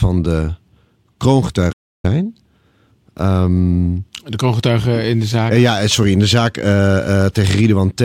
van de kroongetuige zijn. Ehm, de kroongetuige in de zaak? Eh, ja, eh, sorry, in de zaak eh, tegen Ridwan T.